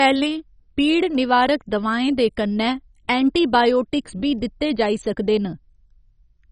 पैह्‌‌‌लें पीड़ निवारक दवाएं दे कन्नै एंटीबायोटिक्स बी दित्ते जाई सकदे न।